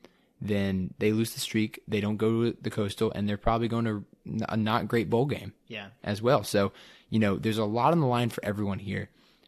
then they lose the streak, they don't go to the coastal and they're probably going to a not great bowl game. Yeah. As well. So you know, there's a lot on the line for everyone here.